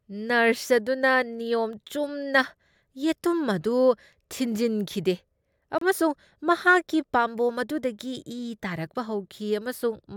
nurse ꯑꯗꯨꯅ ꯅꯤꯌꯣꯝ ꯆꯨꯝꯅ ꯌꯦꯇꯨꯝ ꯑꯗꯨ ꯊꯤꯟꯖꯤꯝꯈꯤꯗꯦ ꯑꯃꯁꯨꯡ ꯃꯍꯥꯛꯀꯤ ꯄꯥꯝꯕꯣꯝ ꯑꯗꯨꯗꯒꯤ ꯏ ꯇꯥꯔꯛꯄ ꯍꯧꯈꯤ ꯑꯃꯁꯨꯡ